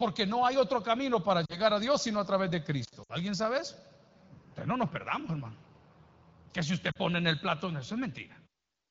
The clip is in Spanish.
Porque no hay otro camino para llegar a Dios sino a través de Cristo. ¿Alguien sabe eso? no nos perdamos, hermano. Que si usted pone en el plato, no, eso es mentira.